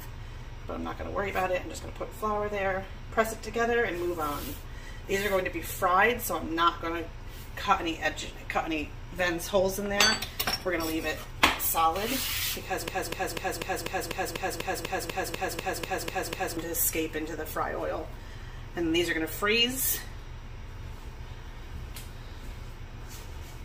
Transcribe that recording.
But I'm not going to worry about it. I'm just going to put flour there, press it together, and move on. These are going to be fried, so I'm not going to cut any edge, cut any vents holes in there. We're going to leave it solid because to escape into the fry oil. And these are going to freeze